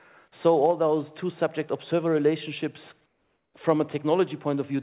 So all those two subject-observer relationships from a technology point of view